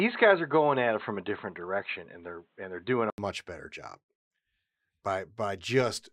These guys are going at it from a different direction, and they're and they're doing a much better job by by just